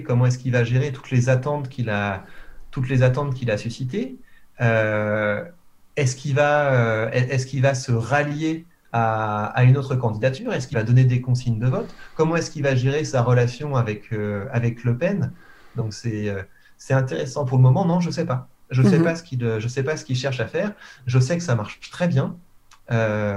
comment est-ce qu'il va gérer toutes les attentes qu'il a, toutes les attentes qu'il a suscitées euh, Est-ce qu'il va, euh, est-ce qu'il va se rallier à, une autre candidature Est-ce qu'il va donner des consignes de vote Comment est-ce qu'il va gérer sa relation avec avec Le Pen Donc c'est c'est intéressant. Pour le moment, non, je ne sais pas. Je ne mhm. euh, sais pas ce qu'il cherche à faire. Je sais que ça marche très bien, euh,